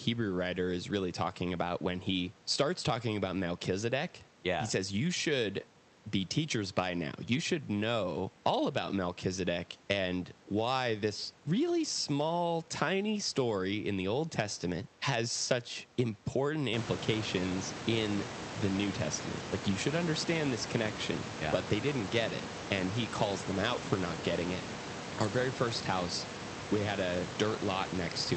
Hebrew writer is really talking about when he starts talking about Melchizedek. Yeah. He says, You should be teachers by now. You should know all about Melchizedek and why this really small, tiny story in the Old Testament has such important implications in the New Testament. Like, you should understand this connection, yeah. but they didn't get it. And he calls them out for not getting it. Our very first house we had a dirt lot next to